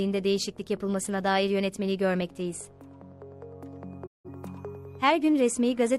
değişiklik yapılmasına dair yönetmeliği görmekteyiz. Her gün resmi